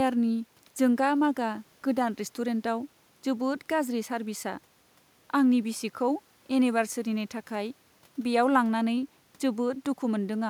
आडायारनि जोंगा मागा गोदान रेस्टुरेन्टाव जोबोद गाज्रि सारभिसआ, आंनि बिसिखौ एनिभार्सारिनि थाखाय बेयाव लांनानै जोबोद दुखु मोनदों